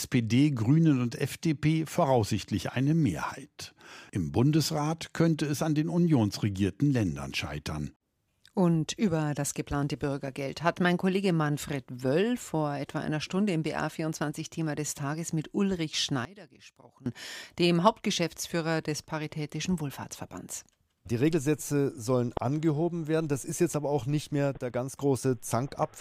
SPD, Grünen und FDP voraussichtlich eine Mehrheit. Im Bundesrat könnte es an den unionsregierten Ländern scheitern. Und über das geplante Bürgergeld hat mein Kollege Manfred Wöll vor etwa einer Stunde im BA24 Thema des Tages mit Ulrich Schneider gesprochen, dem Hauptgeschäftsführer des Paritätischen Wohlfahrtsverbands. Die Regelsätze sollen angehoben werden. Das ist jetzt aber auch nicht mehr der ganz große Zankapfel.